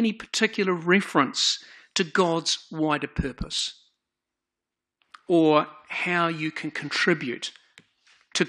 any particular reference to God's wider purpose or how you can contribute to